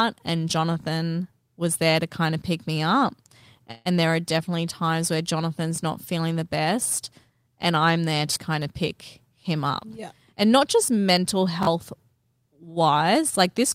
and Jonathan was there to kind of pick me up. And there are definitely times where Jonathan's not feeling the best, and I'm there to kind of pick him up. Yeah. And not just mental health wise, like this